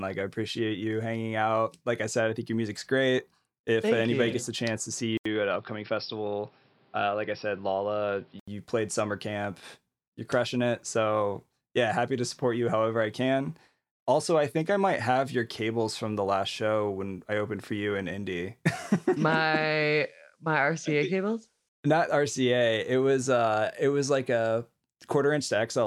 like I appreciate you hanging out. Like I said, I think your music's great. If Thank anybody you. gets the chance to see you at an upcoming festival, uh, like I said, Lolla, you played summer camp. You're crushing it. So yeah, happy to support you however I can. Also, I think I might have your cables from the last show when I opened for you in Indy. my my RCA cables? Not RCA. It was uh it was like a quarter inch to